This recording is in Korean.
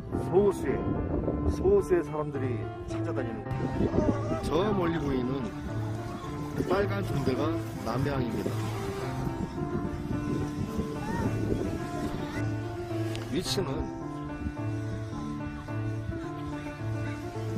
소수의 소수의 사람들이 찾아다니는 저 멀리 보이는 그 빨간 등대가 남해항입니다. 위층은